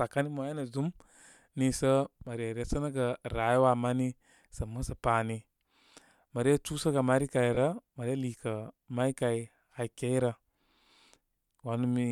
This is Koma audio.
sakmi mə ay nə zum, niisə mə re resəgə rayuwa mani sə' musə pa ani. Mə re chusəgə mari kay rə'. mə re liikə' may kay hakey rə. wanu mi